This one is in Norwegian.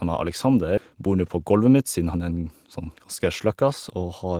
av meg, Aleksander, bor nå på golvet mitt siden han er en sånn ganske sløkkas og har